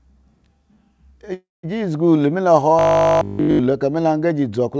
ji wu mi lo hu o ba ji fu wu tse ka ji ji zdu uwu